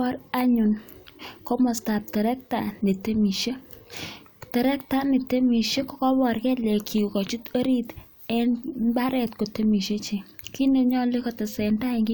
anyun komastab tirekta ne timishe, tirekta ne timishe ko kabor kelyekchich kochut orit en mbaret kotimishe chi, kiit ne nyolu kotesei eng' tai